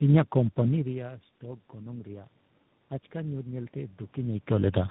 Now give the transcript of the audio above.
ᱤᱧᱟᱹᱜ ᱠᱳᱢᱯᱟᱱᱤ ᱨᱮᱭᱟᱜ ᱥᱴᱚᱠ ᱜᱚᱱᱚᱝ ᱨᱮᱭᱟᱜ ᱟᱪᱠᱟ ᱧᱩᱨ ᱞᱮᱱᱛᱮ ᱫᱩᱠᱤᱧ ᱟᱹᱭᱠᱟᱹᱣ ᱞᱮᱫᱟ ᱾